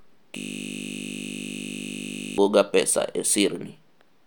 pogo ga pesa e sirni